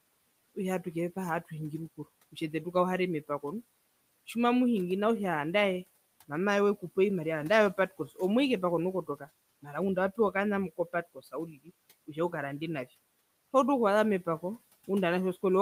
okutja atuhingi rukuru kutja ete tukauhare mepako nu, tjimamuhingi nao `okutja nandae mama eye wekupe ovimariva nandae vyo padkos ove moi kepako nokukotoka mara wapewa okana kopadkos uriri kutja ukarande navyo, tjitwautu okuvasa mepako ngunda ovanatje woskole oo